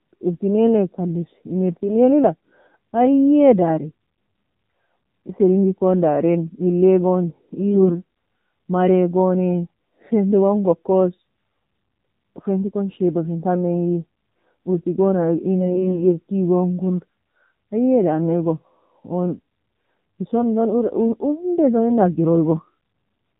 irtineaineak allis, irtineainila aye dari, Siring kon daren, iyur, mare goni, fente gon kokos, Fenti kon shiabafintan menji, urti gon aa ina ewugir, tei gon kunr, ayie dana eagu, on huson ton uor onden ton ina agiro eago.